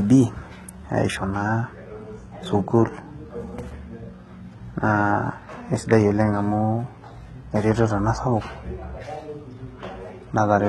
kcb,naishooitie naa sukuul. naa isidai oleng amu eretoto ena sapuk natareto